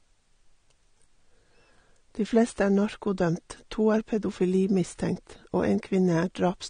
De fleste er narkodømt, to er pedofili-mistenkt og en kvinne er